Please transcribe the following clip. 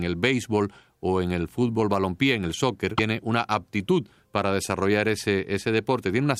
el béisbol o en el fútbol balompié, en el soccer, tiene una aptitud para desarrollar ese, ese deporte. Tiene una